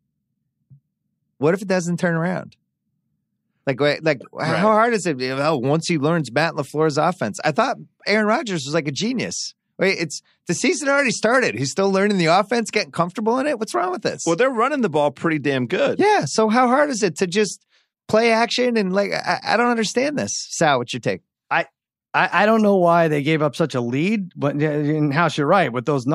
what if it doesn't turn around? Like, like right. how hard is it? Well, once he learns Matt Lafleur's offense, I thought Aaron Rodgers was like a genius. Wait, it's the season already started. He's still learning the offense, getting comfortable in it. What's wrong with this? Well, they're running the ball pretty damn good. Yeah. So how hard is it to just play action and like? I, I don't understand this. Sal, what's your take? I, I, I don't know why they gave up such a lead, but in house you're right with those